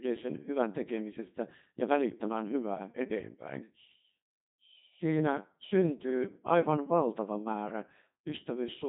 yhdisen hyvän tekemisestä ja välittämään hyvää eteenpäin. Siinä syntyy aivan valtava määrä